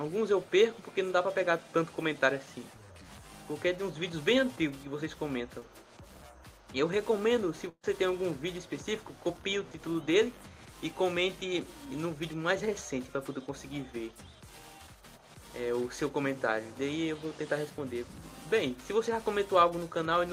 Alguns eu perco porque não dá pra pegar tanto comentário assim. Porque é de uns vídeos bem antigos que vocês comentam. E eu recomendo, se você tem algum vídeo específico, copie o título dele e comente no vídeo mais recente para poder conseguir ver é, o seu comentário. Daí eu vou tentar responder. Bem, se você já comentou algo no canal e não